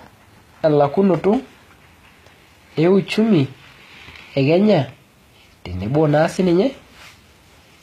elakunoto euchumi e Kenya, tenebo naa sininye